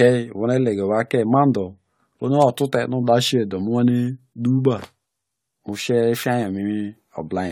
uvon elege mando ohonu otute nudashedo munwaneduba mushe ifyianyo minwi oblayno